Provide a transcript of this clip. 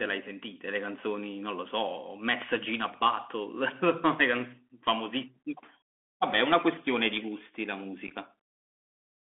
l'hai sentite, le canzoni, non lo so, Message in a Battle, sono le canzoni famosissime. Vabbè, è una questione di gusti la musica.